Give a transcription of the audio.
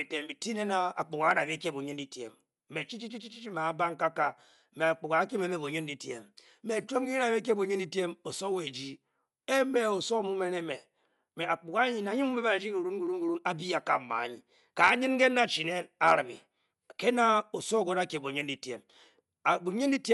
eten byi ti nen'a akpuga akyibe bunindidyme me chi-chi me Abang kaka me chwom nky-ki da'me bunindidyme osowo eji ke me'osowo 'mu'ne me akpuga nang nyi da-ryi kiru-kyirun abyi a'kam me anyi ka'nyn n'ke ola-chi nen akpuga a'báá. ke'na osowo ke o-da kye bunindidyme. bunindidyme